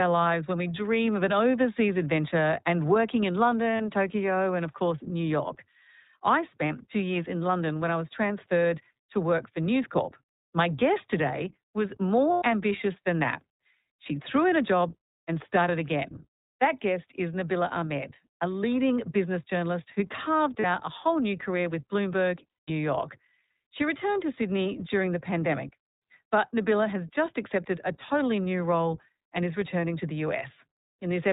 our lives when we dream of an overseas adventure and working in London, Tokyo, and of course, New York. I spent two years in London when I was transferred to work for News Corp. My guest today was more ambitious than that. She threw in a job and started again. That guest is Nabila Ahmed, a leading business journalist who carved out a whole new career with Bloomberg New York. She returned to Sydney during the pandemic but Nabila has just accepted a totally new role and is returning to the US. In this